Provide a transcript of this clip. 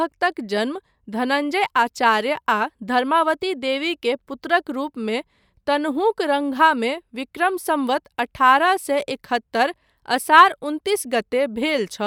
जन्म धनञ्जय आचार्य आ धर्मावतीदेवी के पुत्रक रूपमे तनहूँक रंघामे विक्रम सम्वत अठारह सए एकहत्तर असार उनतिस गते भेल